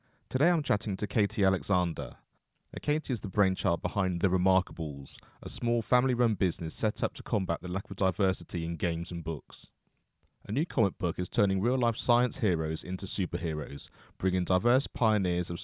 Today I'm chatting to Katie Alexander. Now, Katie is the brainchild behind The Remarkables, a small family run business set up to combat the lack of diversity in games and books. A new comic book is turning real life science heroes into superheroes, bringing diverse pioneers of